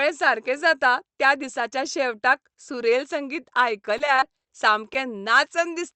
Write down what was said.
सारकें जाता त्या दिसाच्या शेवटाक सुरेल संगीत आयकल्यार सामकें नाचन दिसता